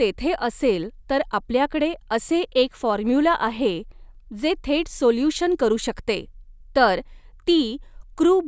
तेथे असेल तर आपल्याकडे असे एक फॉर्म्युला आहे जे थेट सोल्यूशन करू शकते तर ती कृबु